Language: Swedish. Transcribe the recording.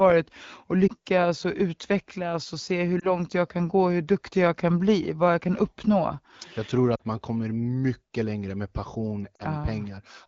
varit att lyckas och utvecklas och se hur långt jag kan gå, hur duktig jag kan bli vad jag kan uppnå. Jag tror att man kommer mycket längre med passion än ja. pengar.